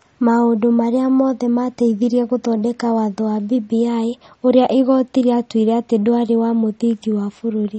maũndũ marĩa marĩ mothe maateithirie gũthondeka watho wa BBI ũrĩa igooti rĩatuire atĩ ndwarĩ wa mũthingi wa bũrũri.